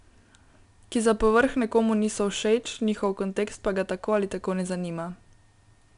Ki za povrh nekomu niso všeč, njihov kontekst pa ga tako ali tako ne zanima.